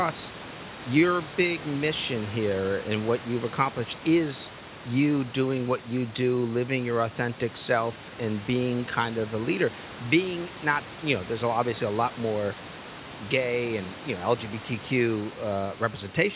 Ross, your big mission here and what you've accomplished is you doing what you do, living your authentic self and being kind of a leader, being not, you know, there's obviously a lot more gay and you know LGBTQ uh, representation